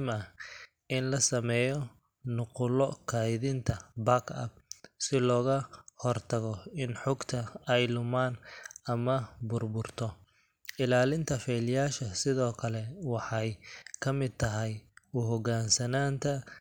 ah in la sameeyo nuqullo kaydinta backup si looga hortago in xogta ay lumaan ama burburto. Ilaalinta faylasha sidoo kale waxay ka mid tahay u hoggaansanaanta